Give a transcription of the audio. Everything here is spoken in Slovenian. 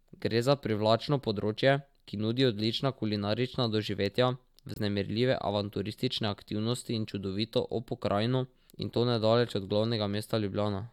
Gre za privlačno področje, ki nudi odlična kulinarična doživetja, vznemirljive avanturistične aktivnosti in čudovito o pokrajino, in to nedaleč od glavnega mesta Ljubljana.